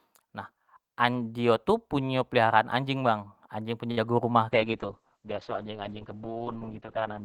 nah anj dio tu punyo peliharoan anjing bang, anjing penjago rumah kek gitu, biaso anjing-anjing kebun gitu kan